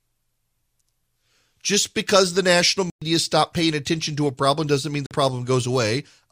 Just because the national media stopped paying attention to a problem doesn't mean the problem goes away.